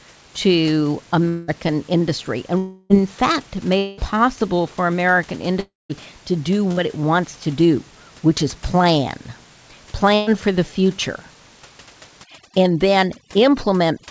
to American industry and in fact, made possible for American industry to do what it wants to do, which is plan, plan for the future, and then implement those